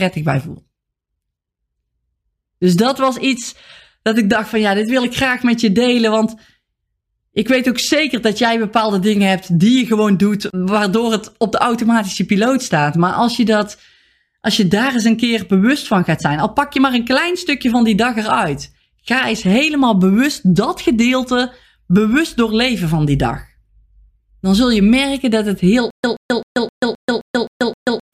prettig bij voel. Dus dat was iets dat ik dacht van ja, dit wil ik graag met je delen. Want ik weet ook zeker dat jij bepaalde dingen hebt die je gewoon doet, waardoor het op de automatische piloot staat. Maar als je dat, als je daar eens een keer bewust van gaat zijn, al pak je maar een klein stukje van die dag eruit. Ga eens helemaal bewust dat gedeelte bewust doorleven van die dag. Dan zul je merken dat het heel